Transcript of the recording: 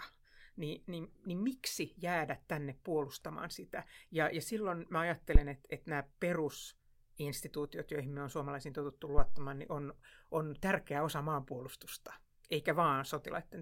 niin, niin, niin miksi jäädä tänne puolustamaan sitä? Ja, ja silloin mä ajattelen, että, että nämä perus instituutiot, joihin me on suomalaisiin totuttu luottamaan, niin on, on tärkeä osa maanpuolustusta eikä vaan sotilaiden